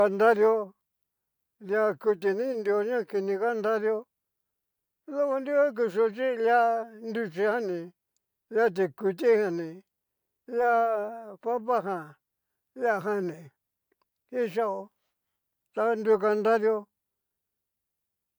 kanradio, dia kuti ni nrio na kini kanradio, toko dikuan kuchio chí nruchi jan ni, lia tikuti jan ní, lia papa jan lia jan ni ixao, ta nru kanradio